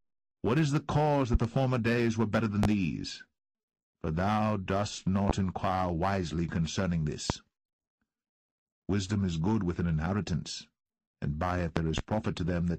What is the cause that the former days were better than these? For thou dost not inquire wisely concerning this. Wisdom is good with an inheritance, and by it there is profit to them that